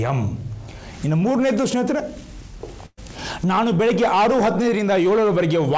M ಇನ್ನು ಮೂರನೇದು ಸ್ನೇಹಿತರೆ ನಾನು ಬೆಳಗ್ಗೆ ಆರು ಹದಿನೈದರಿಂದ ಏಳರವರೆಗೆ